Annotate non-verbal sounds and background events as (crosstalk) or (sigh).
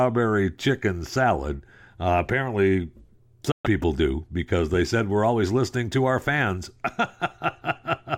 strawberry chicken salad? Uh, apparently, some people do because they said we're always listening to our fans. (laughs)